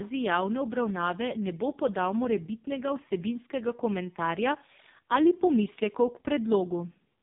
fazi javne obravnave ne bo podal morebitnega vsebinskega komentarja ali pomislekov k predlogu.